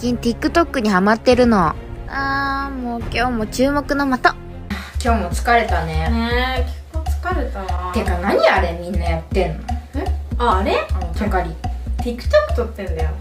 近 TikTok にハマってるのああもう今日も注目の的今日も疲れたねねえ結構疲れたわてか何あれみんなやってんのえああれあのかかり TikTok 撮ってんだよ